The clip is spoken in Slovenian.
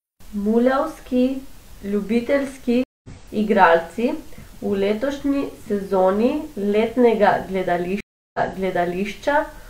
Muljavski ljubiteljski igralci v letošnji sezoni letnega gledališča